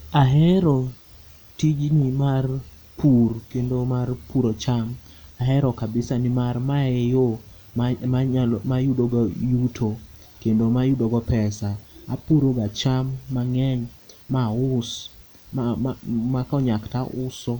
Ahero tijni mar pur kendo mar puro cham, ahero kabisa nimar mae e yo manyalo, mayudo go yuto kendo mayudo go pesa. Apuroga cham mangeny ma aus ma konyak tauso